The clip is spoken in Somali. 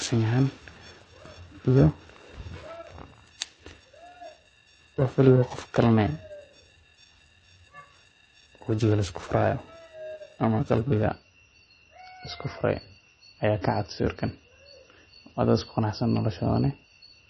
faraxsan, qof walbo qofka kale qalbiga lisku